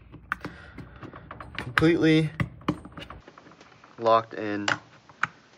completely locked in